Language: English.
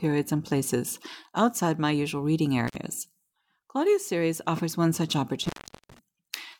periods and places outside my usual reading areas. Claudia's series offers one such opportunity.